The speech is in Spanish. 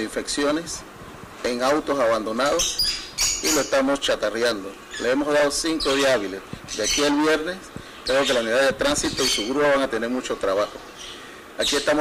infecciones en autos abandonados y lo estamos chatarreando. Le hemos dado cinco días De aquí al viernes, creo que la unidad de tránsito y su grupo van a tener mucho trabajo. Aquí estamos